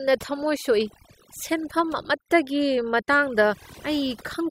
ꯊꯃꯣꯏ ꯁꯣꯛꯏ ꯫ ꯁꯦꯟꯐꯝ ꯑꯃꯠꯇꯒꯤ ꯃꯇꯥꯡꯗ ꯑꯩ